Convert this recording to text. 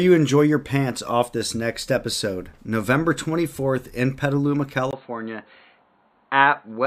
you enjoy your pants off this next episode, November 24th in Petaluma, California, at